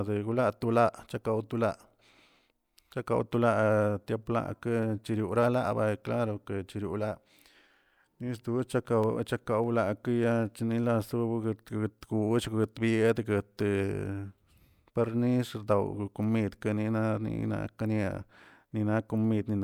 gula tolaa gaw tolaa chegawtolaa choplaa ke cheriorala eklaro ke chiriu nirchutakaw kawla keyaa nilasubgge tgull bitgui edgate parnix xdaw komid kenani- nina kania nina komide